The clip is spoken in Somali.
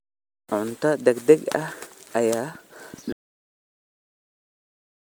Cunto degdeg ah ayaa karaa